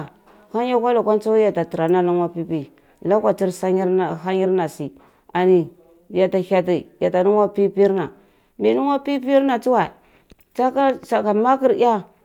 hanyi anwa lukwa ntawti yata tarar na ke lungwu pip lokachi hanyir na si ani yata heti yata lungwu pipir na mei lungwa pipir na tsuweh saka saka makar eh